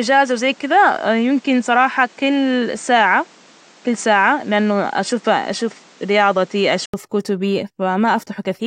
إجازة وزي كده، يمكن صراحة كل ساعة كل ساعة، لأنه أشوف- أشوف رياضتي أشوف كتبي فما أفتحه كثير،